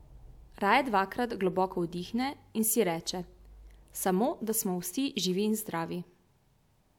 Raje dvakrat globoko vdihne in si reče: 'Samo, da smo vsi živi in zdravi.